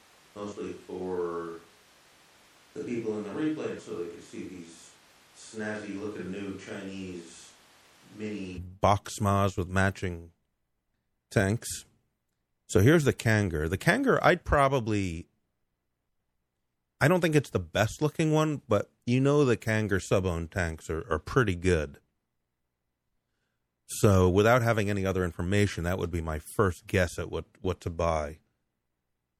mostly for the people in the replay so they could see these snazzy looking new Chinese mini box mods with matching tanks. So here's the Kanger. The Kanger I'd probably I don't think it's the best looking one, but you know the Kanger sub ohm tanks are, are pretty good. So, without having any other information, that would be my first guess at what, what to buy.